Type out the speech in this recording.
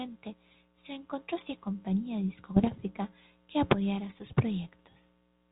se encontró sin compañía discográfica que apoyara sus proyectos.